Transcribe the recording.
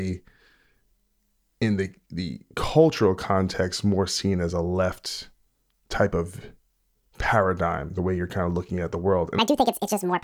a in the the cultural context more seen as a left type of paradigm the way you're kind of looking at the world and i do think it's it's just more